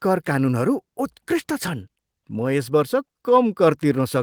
कर कानुनहरू उत्कृष्ट छन्! म यस वर्ष कम कर तिर्न